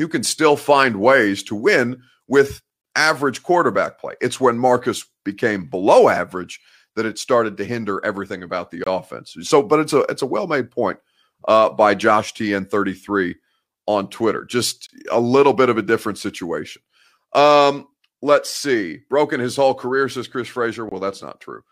You can still find ways to win with average quarterback play. It's when Marcus became below average that it started to hinder everything about the offense. So, but it's a it's a well made point uh, by Josh TN33 on Twitter. Just a little bit of a different situation. Um, let's see. Broken his whole career, says Chris Frazier. Well, that's not true.